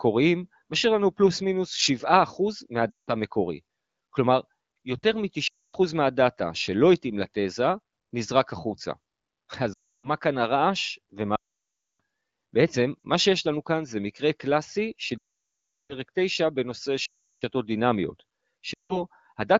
המקוריים משאיר לנו פלוס מינוס 7% מהדאטה המקורי. כלומר, יותר מ-90% מהדאטה שלא התאים לתזה נזרק החוצה. אז מה כאן הרעש ומה בעצם, מה שיש לנו כאן זה מקרה קלאסי שדיברנו בפרק 9 בנושא של רשתות דינמיות, שבו הדאטה